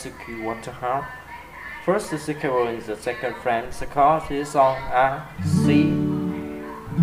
Suki Waterhouse. First the second is the second frame, the chord is on A, C,